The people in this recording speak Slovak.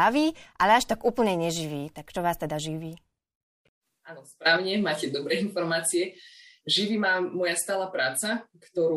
baví, ale až tak úplne neživí. Tak čo vás teda živí? Áno, správne, máte dobré informácie. Živí ma moja stála práca, ktorú